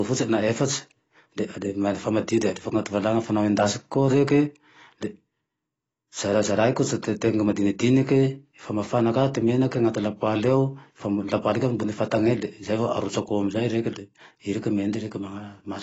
roa fotsiny na efatse, de lefa madio de ataoko anaty valany. Fa naho endasiko koa reke le zarazazaiko, tetehina madinidinike, fa mafana ka ty menake anaty lapoaly ao. Lapoaly iny ka fa ambony fatane le zay vo arotsako ao amizay reke le, i reke miedy reke ma-masaky